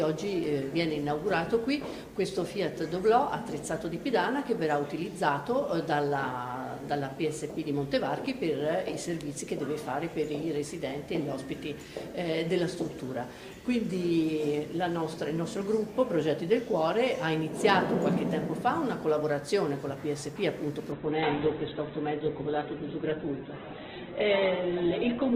oggi eh, viene inaugurato qui questo Fiat Doblò attrezzato di Pidana che verrà utilizzato eh, dalla dalla PSP di Montevarchi per eh, i servizi che deve fare per i residenti e gli ospiti eh, della struttura. Quindi nostra, il nostro gruppo Progetti del Cuore ha iniziato qualche tempo fa una collaborazione con la PSP appunto proponendo questo automezzo accomodato d'uso gratuito. Eh, il